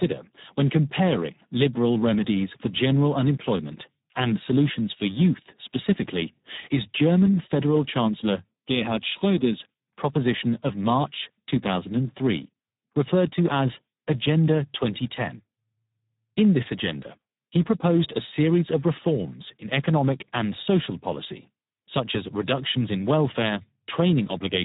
when comparing liberal remedies for general unemployment and solutions for youth specifically is German Federal Chancellor Gerhard Schröder's proposition of March 2003, referred to as Agenda 2010. In this agenda, he proposed a series of reforms in economic and social policy, such as reductions in welfare training obligations,